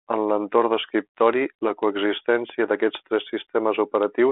En l'entorn d'escriptori, la coexistència d'aquests tres sistemes operatius